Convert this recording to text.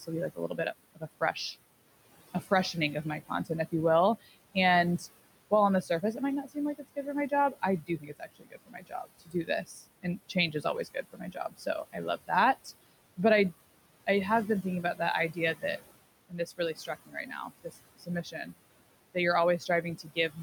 will be like a little bit of a fresh, a freshening of my content, if you will. And while on the surface, it might not seem like it's good for my job. I do think it's actually good for my job to do this. And change is always good for my job. So I love that. But I I have been thinking about that idea that, and this really struck me right now, this submission, that you're always striving to give